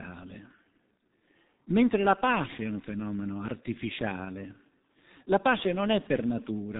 naturale, mentre la pace è un fenomeno artificiale. La pace non è per natura,